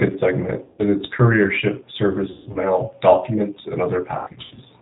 segment is its couriership service of mail, documents and other packages.